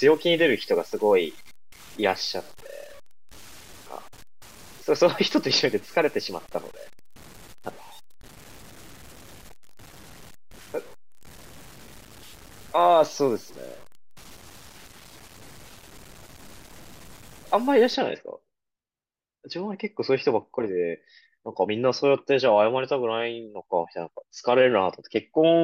強気に出る人がすごいいらっしゃって、なんかそう、そういう人と一緒で疲れてしまったので、あの、ああ、そうですね。あんまりいらっしゃらないですか自分は結構そういう人ばっかりで、なんかみんなそうやってじゃあ謝りたくないのか、みたいな、なんか疲れるなと思って、結婚